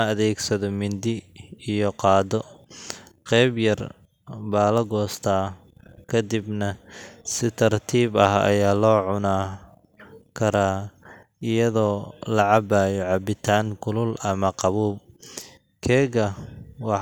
adeegsado mindi iyo qaaddo. Qayb yar baa la goostaa, kadibna si tartiib ah ayaa loo cuni karaa iyadoo la cabayo cabitaan kulul ama qabow. Keega